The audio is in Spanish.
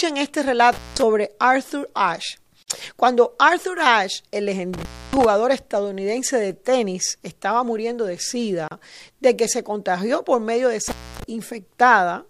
este relato sobre Arthur Ashe cuando Arthur Ashe, el legendario jugador estadounidense de tenis, estaba muriendo de sida, de que se contagió por medio de infectada